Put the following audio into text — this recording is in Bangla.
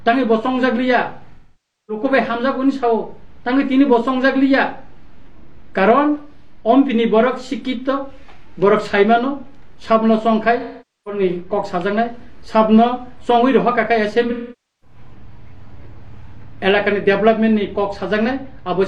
tangi bo songjagliya lukobe hamjak uni sao tangi tini bo songjagliya কারণ অম্পিনি বরক শিক্ষিত বরক সাইমানো সাবন সংখ্যাই বরনি কক সাজানাই সাবন সঙ্গই হকাকাই এসে এলাকানি ডেভেলপমেন্টনি কক সাজানাই আবার